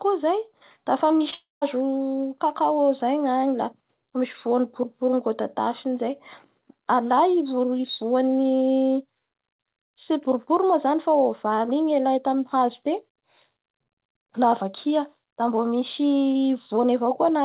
koa zay, dafa misy hazo cacao zay gnagny la, misy voany borbory godadasiny zay da aay i vor-i voany tsy boribory moa zany fa ovale, igny alay tamin'ny hazo tegny la vakia da mbo misy voanya vao koa